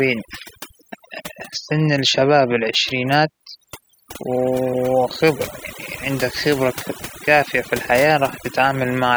عندى فيها مشاكل، فالحمد لله